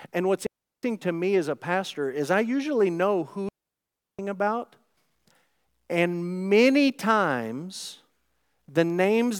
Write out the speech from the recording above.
And what's interesting to me as a pastor is I usually know who about. And many times, the names